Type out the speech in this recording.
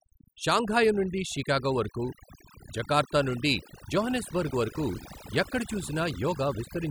Shanghai నుండి Chicago వరకు, Jakarta నుండి జోహానిస్బర్గ్ వరకు ఎక్కడ చూసినా యోగా విస్తరించి